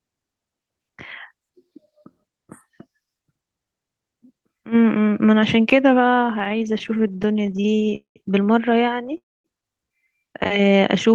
مم. من عشان كده بقى عايزة اشوف الدنيا دي بالمرة يعني آه،